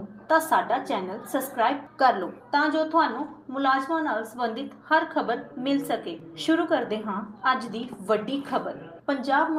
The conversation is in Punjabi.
ਤਾਂ ਸਾਡਾ ਚੈਨਲ ਸਬਸਕ੍ਰਾਈਬ ਕਰ ਲਓ ਤਾਂ ਜੋ ਤੁਹਾਨੂੰ ਮੁਲਾਜ਼ਮਾਂ ਨਾਲ ਸੰਬੰਧਿਤ ਹਰ ਖਬਰ ਮਿਲ ਸਕੇ ਸ਼ੁਰੂ ਕਰਦੇ ਹਾਂ ਅੱਜ ਦੀ ਵੱਡੀ ਖਬਰ ਪੰਜਾਬ